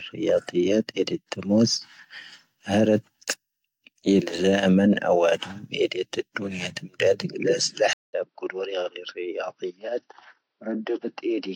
ⵢⴰⵜⵉ ⵢⴰⵜⵜⴻⵍⵉⵣ ⵜⴰⵎⴰⵙ ⵀⴰⵔⴰⵜ ⵢⵉⵍ ⵣⴰⵎⴰⵏ ⴰⵡⴰⴷⴻⵎ ⵢⴻⵜⵜⵉ ⴷⵓⵎ ⵢⴻⵜⵉⵜⴰ ⴷⵉⴳⵍⴰ ⵙⴰⵎ ⴰⵀⵙⴰⴱ ⴰⴷⵉⵍⵍⴰⴰⵜ